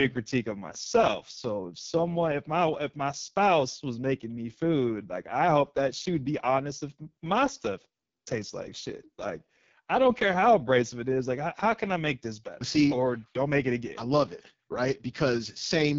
big critique of myself. So if someone, if my if my spouse was making me food, like I hope that she would be honest if my stuff tastes like shit. Like I don't care how abrasive it is. Like how, how can I make this better? See, or don't make it again. I love it right? Because same